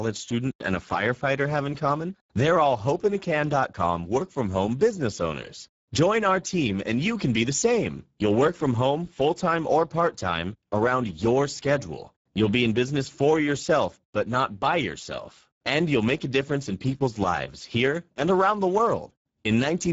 student, and a firefighter have in common? They're all hopeinacan.com work from home business owners. Join our team and you can be the same. You'll work from home, full time or part time, around your schedule. You'll be in business for yourself, but not by yourself. And you'll make a difference in people's lives here and around the world. In